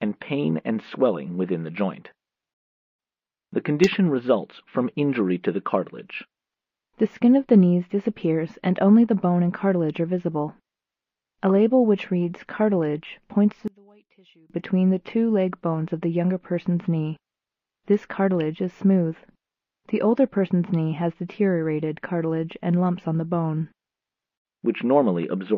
and pain and swelling within the joint. The condition results from injury to the cartilage. The skin of the knees disappears and only the bone and cartilage are visible. A label which reads cartilage points to the white tissue between the two leg bones of the younger person's knee. This cartilage is smooth. The older person's knee has deteriorated cartilage and lumps on the bone. Which normally absorbs